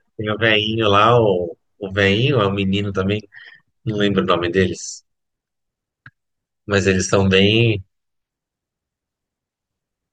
Tem o velhinho lá, o, o velhinho, é o menino também. Não lembro o nome deles, mas eles são bem.